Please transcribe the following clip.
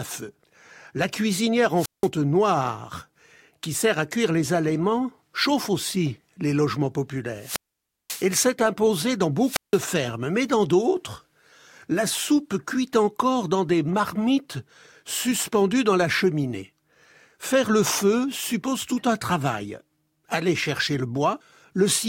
feu. La cuisinière fonte noire, qui sert à cuire les aliments, chauffe aussi les logements populaires. s'est imposée dans fermes, mais dans d'autres, la soupe cuit encore dans des marmites suspendues dans la cheminée. Faire le feu suppose tout un travail. Aller chercher le bois, le